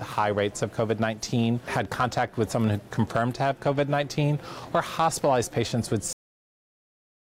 high rates of COVID-19, had contact with someone who confirmed to have COVID-19, or hospitalized patients with